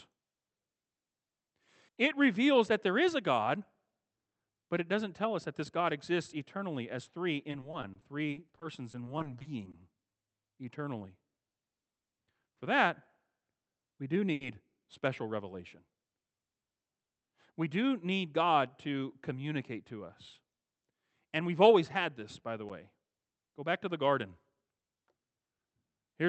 It reveals that there is a God, but it doesn't tell us that this God exists eternally as three in one, three persons in one being eternally. For that, we do need special revelation. We do need God to communicate to us. And we've always had this, by the way. Go back to the garden. Here's